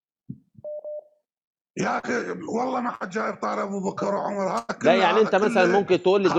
يا اخي والله ما حد جايب طار ابو بكر وعمر هذا كله لا يعني انت مثلا ممكن تقول لي